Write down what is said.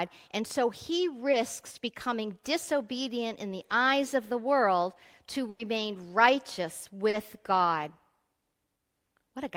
and so he risks becoming disobedient in the eyes of the world to remain righteous with God. What a